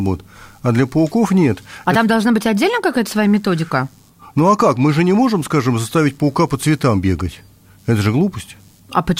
работ, а для пауков нет. А Это... там должна быть отдельно какая-то своя методика? Ну а как? Мы же не можем, скажем, заставить паука по цветам бегать. Это же глупость. А